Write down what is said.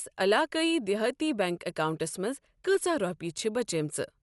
عِلاقایی دِہاتی بیٚنٛک اکاونٹَس منٛز کۭژاہ رۄپیہِ چھِ بچیمٕژ؟